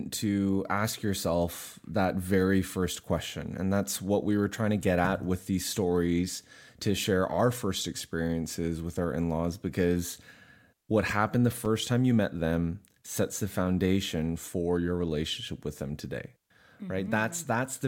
to ask yourself that very first question. And that's what we were trying to get at with these stories to share our first experiences with our in laws because what happened the first time you met them sets the foundation for your relationship with them today. Mm-hmm. Right? That's mm-hmm. that's the